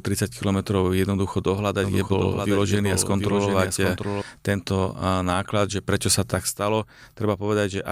30 km jednoducho dohľadať, kde bol vyložený a skontrolovať eh, tento eh, náklad, že prečo sa tak stalo. Treba povedať, že